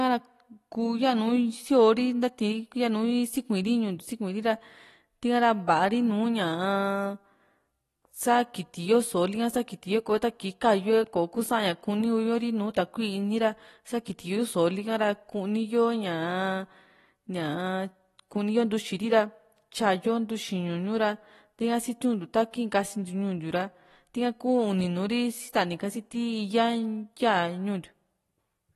ha´ra kuu yanu sío´ri ntati yanu sikuii ri ñuu ntiu sikuiri ra tika ra va´a ri nùù ñaa sakiti yo sóo ri ha sakiti yo ko´e ta kii kayu´e kò´o kusa ña kuni uuyo ri nùù takui i´ni ra sakiti yo sooli ka ra kuni yo ñaa ña kuni yo ntuxiri ra tyayo ntuxi ñuñú ra tika sitiuntiu ra kii kasintiu ñuu ntiu ra tika ku uni nùù ri sitani kasi ti íya ya ñuu ntiu